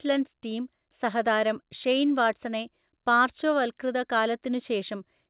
Queensland's team സഹതാരം Shane വാട്‌സണെ പാര്‍ശ്വവത്കൃതകാലത്തിനുശേഷം